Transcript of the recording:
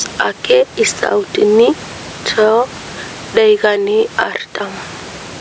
ake isautini to deikani artam